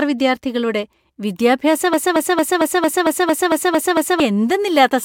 സര്‍ക്കാര്‍വിദ്യാർത്ഥികളുടെ വിദ്യാഭ്യാസ എന്തെന്നില്ലാത്ത